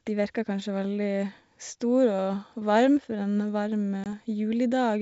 De virker kanskje veldig stor og varm for en varm julidag.